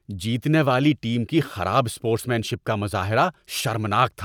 جیتنے والی ٹیم کی خراب اسپورٹس مین شپ کا مظاہرہ شرمناک